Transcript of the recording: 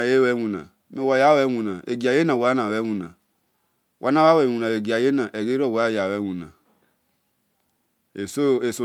ya lue iwina mi wil an gha khian na ya lue wina egiayenu wayana lue wina wamhana lue wina bhe giayena eghe ro nu wa yan yalue iwina eso